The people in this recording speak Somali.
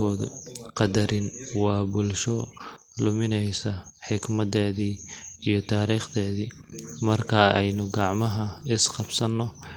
qadarinin wa bulsho lumineyso xigmadeedi iyo tariqdeedi marka aynu gacmaha is qabsano